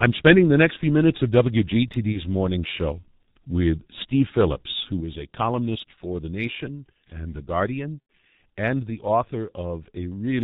I'm spending the next few minutes of WGTD's morning show with Steve Phillips, who is a columnist for The Nation and The Guardian, and the author of a really